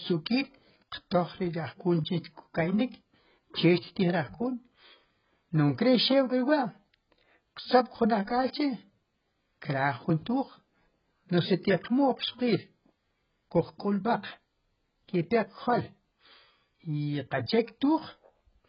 rsu'kiil, qtooj ri'ri ajkuun chin xtka'inik, chee xttiij ri ajkuun, no'j nkere' xew k'riwa' kk'soop jun ajk'aalchi' kraaj jun tuuj n'oj si xtiq mu'l jun qxqiil, kuj k'ulb'aq ki'pe qk'jool, ¿i qachek' tuuj